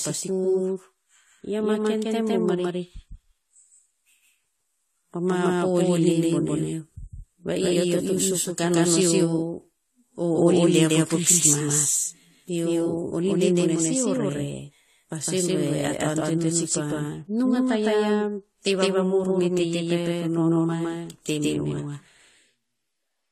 pa sikur. I ama ken tem bomarih. Pama po holiday boneh. Va'ih eo to suk aka no sih o holiday va po krismas. Pi o, holiday boneh si o re. Pa sue be ear to antoen ror si pa, nung a tayiah, te vamomor me teye peh to no noma ki te me oah.